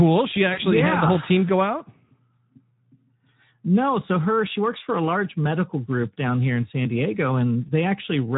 cool. She actually yeah. had the whole team go out. No, so her she works for a large medical group down here in San Diego, and they actually